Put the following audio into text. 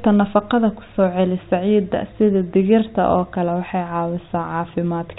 nafaqada ku soo celisa ciidda sida digirta oo kale waxay caawisaa caafimaadka